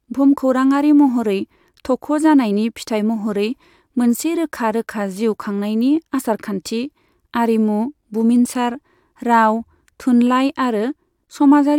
भुमखौराङारि महरै थख' जानायनि फिथाइ महरै मोनसे रोखा रोखा जिउ खांनायनि आसारखान्थि, आरिमु, बुमिनसार, राव, थुनलाइ आरो समाजारि